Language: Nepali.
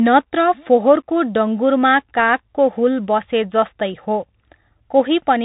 नत्र फोहोरको डङ्गुरमा कागको हुल बसेजस्तै हो, कोही पनि